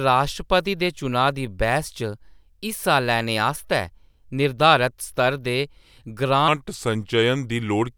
राश्ट्रपति दे चुनाऽ दी बैह्‌‌स च हिस्सा लैने आस्तै निर्धारत स्तर दे ग्रांट संचयन दी लोड़